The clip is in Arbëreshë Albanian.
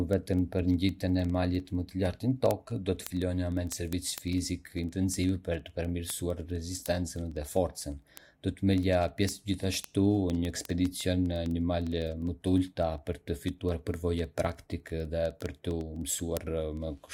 veten për ngjitjen e malit më të lartë në Tokë, do të fillonja me një stërvitje fizike intensive për të përmirësuar rezistencën dhe forcën. Do të merrja pjesë gjithashtu në ekspedicione në male më të ulëta për të fituar përvojë praktike dhe për të u mësuar me